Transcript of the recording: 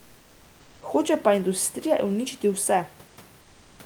Hoče pa industrija uničit vse.